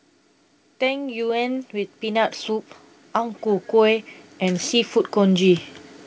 Tang Yuen with Peanut Soup Ang Ku Kueh and Seafood Congee